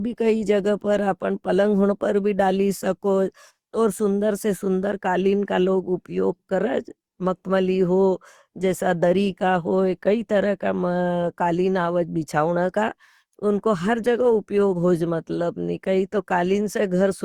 भी कई जग पर अपन पलंग हुण पर भी डाली सकोज। और सुन्दर से सुन्दर कालिन का लोग उप्योग करज, मक्तमली हो। जैसा दरी का होज, कई तरका कालिन आवज बिछाओन का उनको हर जग उप्योग होज। मतलब निकाई तो कालिन से घर